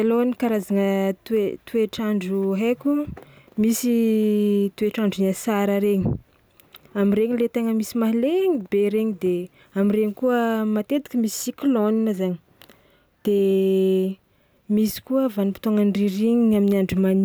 alôha ny karazagna toe- toetrandro haiko: misy toetrandron'ny asara regny, am'regny le tegna misy mahaleny be regny de am'regny koa matetiky misy cyclone zany de misy koa vanimpotoagnan'ny ririnina amin'ny andro